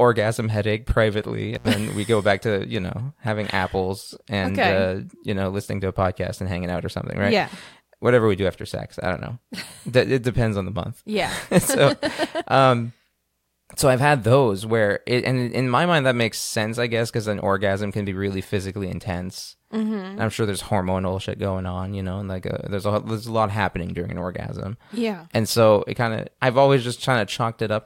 orgasm headache privately, then we go back to you know having apples and okay. uh, you know listening to a podcast and hanging out or something, right? Yeah whatever we do after sex. I don't know. D- it depends on the month. Yeah. so, um, so I've had those where, it, and in my mind, that makes sense, I guess, because an orgasm can be really physically intense. Mm-hmm. I'm sure there's hormonal shit going on, you know, and like a, uh, there's a there's a lot happening during an orgasm. Yeah. And so it kind of I've always just kind of chalked it up